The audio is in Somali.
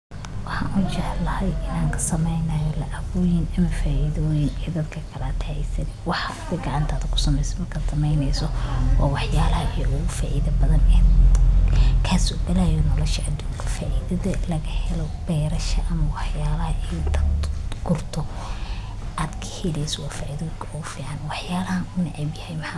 Waxaan u jecelahay inaan ka samaynayo lacagbooyin ama faa'iido wayn ee dadka kala taalisay. Waxaad gacantaada ku samaystaa marka samaynayso. Waa waxyaalaha iyo ugu faa'iido badan in. Kaasoo balla'yo nolosha adduunka. Faa'iidado laga helo beerasha ama waxyaalaha ayeey dad ku qurto. Aad ka hedaysato waficood oo fiican. Waxyaalahaan nicib yahay